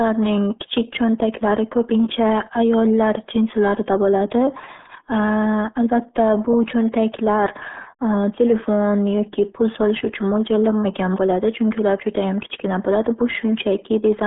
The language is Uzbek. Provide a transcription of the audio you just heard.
Jensilarning kichik cho'ntaklari ko'pincha ayollar jensilarida bo'ladi. Albatta bu cho'ntaklar telefon yoki pul solish uchun mo'ljallanmagan bo'ladi. Chunki ular judayam kichkina bo'ladi. Bu shunchaki